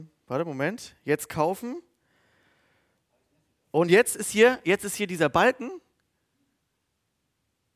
warte, Moment. Jetzt kaufen. Und jetzt ist hier, jetzt ist hier dieser Balken.